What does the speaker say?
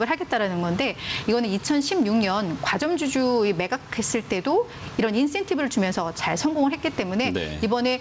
하겠다라는 건데 이거는 2016년 과점주주 매각했을 때도 이런 인센티브를 주면서 잘 성공을 했기 때문에 네. 이번에